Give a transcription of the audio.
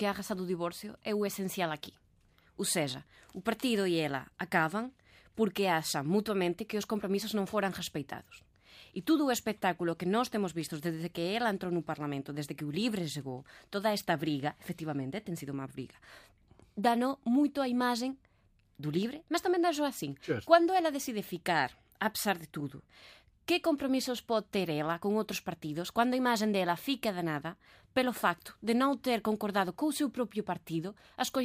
que a raça do divórcio é o essencial aqui. Ou seja, o partido e ela acabam porque acha mutuamente que os compromisos non foran respeitados. E todo o espectáculo que nós temos visto desde que ela entrou no Parlamento, desde que o Libre chegou, toda esta briga, efectivamente, tem sido uma briga, danou muito a imagem do Libre, mas também da assim. Quando ela decide ficar, apesar de tudo, que compromissos pode ter ela com outros partidos quando a imagem dela fica danada pelo facto de não ter concordado o seu próprio partido as